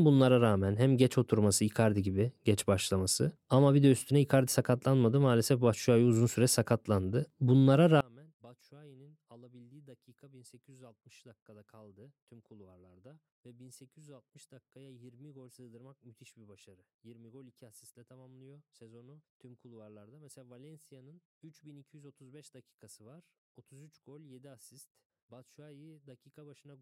bunlara rağmen hem geç oturması Icardi gibi geç başlaması ama bir de üstüne Icardi sakatlanmadı maalesef Batshuayi uzun süre sakatlandı. Bunlara rağmen Batshuayi'nin alabildiği dakika 1860 dakikada kaldı tüm kulvarlarda ve 1860 dakikaya 20 gol sığdırmak müthiş bir başarı. 20 gol 2 asistle tamamlıyor sezonu tüm kulvarlarda. Mesela Valencia'nın 3235 dakikası var. 33 gol 7 asist. Batshuayi dakika başına